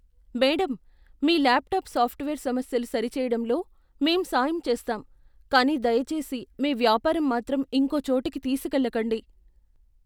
Madam, మీ laptop software సమస్యలు సరిచేయడంలో మేం సాయం చేస్తాం కానీ దయచేసి మీ వ్యాపారం మాత్రం ఇంకో చోటికి తీసుకెళ్లకండి.